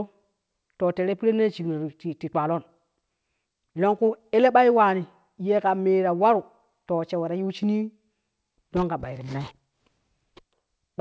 teere pirennee shig no ti twalon longku ele ɓai